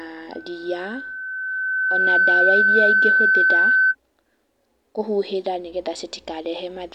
ria,o na ndawa iria ingĩhũthĩra kũhuhĩra nĩ getha citikarehe